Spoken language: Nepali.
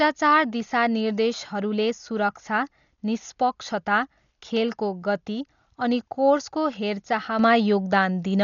शिष्टाचार दिशानिर्देशहरूले सुरक्षा, निष्पक्षता, खेलको गति, अनि कोर्सको हेरचाहमा योगदान दिन